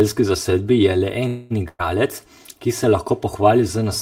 celjski zasedbi je le en igralec, ki se lahko pohvali z